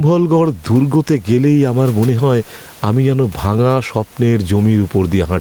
কুম্ভলগড় দুর্গতে গেলেই আমার মনে হয় আমি যেন ভাঙা স্বপ্নের জমির ওপর দিয়ে